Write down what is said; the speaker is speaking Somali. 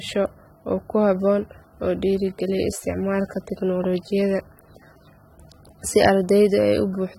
oo ku habboon oo dhiirrigeliya isticmaalka tignoolajiyada si ardaydu ay